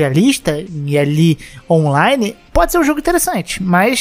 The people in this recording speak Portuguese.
realista, e ali online, pode ser um jogo interessante, mas